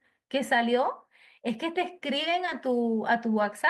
que salió, es que te escriben a tu, a tu WhatsApp